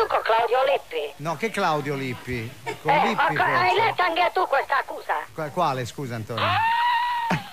con Claudio Lippi? No, che Claudio Lippi? Con eh, Lippi ma, Hai letto anche tu questa accusa? quale, scusa Antonio? Ah!